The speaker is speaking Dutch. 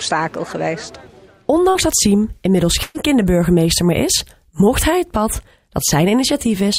obstakel geweest. Ondanks dat Siem inmiddels geen kinderburgemeester meer is, mocht hij het pad, dat zijn initiatief is,